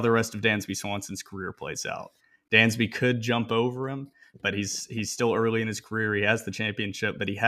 the rest of Dansby Swanson's career plays out. Dansby could jump over him, but he's he's still early in his career. He has the championship, but he